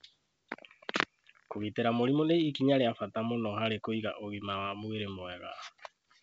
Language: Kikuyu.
Kũgitĩra mũrimũ nĩ ikinya rĩa bata mũno harĩ kũiga ũgima wa mwĩrĩ mwega.